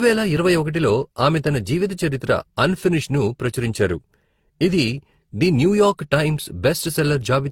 ఇరవై ఒకటిలో, ఆమె తన జీవిత చరిత్ర అన్ఫినిష్డ్ను ప్రచురించారు, ఇది the New York Times best seller